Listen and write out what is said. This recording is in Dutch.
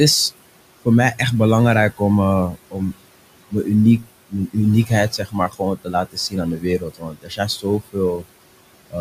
is voor mij echt belangrijk om, eh, om mijn, uniek, mijn uniekheid zeg maar gewoon te laten zien aan de wereld. Want er zijn zoveel